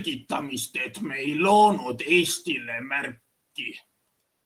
selgitamist, et me ei loonud Eestile märki.